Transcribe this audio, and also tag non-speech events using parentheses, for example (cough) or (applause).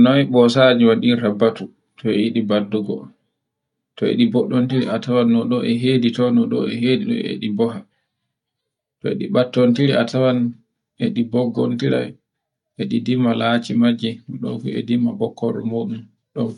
Noy ɓosajo waɗirta batu to e yiɗi baddugo. To e yiɗi baɗɗondire a tawan no ɗe e hidi ton no ɗo e hedi e ɗi baha. (noise) To e ɗi baɗɗontiri a tawan e ɗi boggontira e ɗi dima lati majje no ɗo fu e dima ɓokkor ngo ɗum. (noise) Ɗun